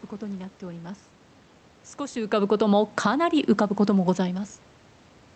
ぶことになっております少し浮かぶこともかなり浮かぶこともございます